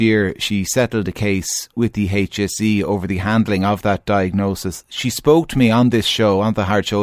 year, she settled a case with the HSE over the handling of that diagnosis. She spoke to me on this show, on The Hard